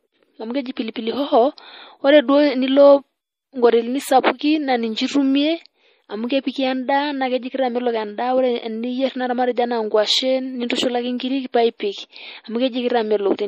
amu keji pilipili hoho ore duo tenilo nkotelini sapuki naa ninche itumie amu kepiki endaa naa keji keitamelok endaa ore teniyierr tenakata matejo anaa nkuashen nintushulaki nkiri paa ipik amu keji keitamelok